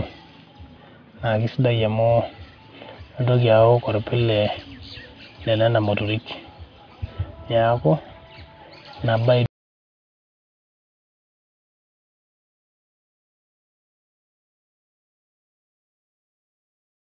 naa kisidai amu intoki awok orpile le nena motorik neaku nena